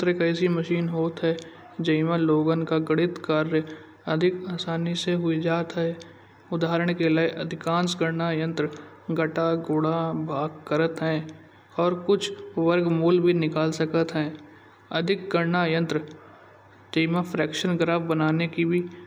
एक ऐसी मशीन होत ह जिएमा लोगन का गणित कार्य अधिक आसानी से हुई जात है। उदाहरण के लिए अधिकांश गणना यंत्र घटा गुड़ा भाग करत है और कुछ वर्गमूल भी निकाल सकत है। अधिक गणना यंत्र जिएमा फ्रेक्शन ग्राफ बनाने की भी